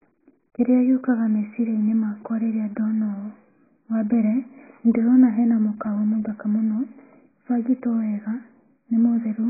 Kĩrĩa gĩũkaga meciria-inĩ makwa rĩrĩa ndona ũũ, wa mbere nĩ ndĩrona hena mũkawa mũthaka mũno, ũbangĩtwo wega, nĩ mũtheru